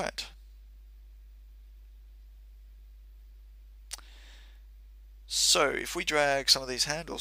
right. So if we drag some of these handles